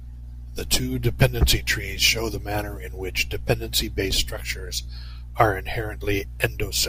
The two dependency trees show the manner in which dependency-based structures are inherently endocentric.